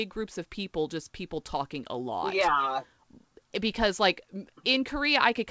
big groups of people, just people talking a lot." Yeah, because like in Korea I could